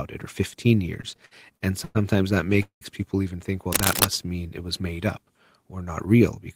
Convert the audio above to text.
it or 15 years? And sometimes that makes people even think, well, that must mean it was made up or not real,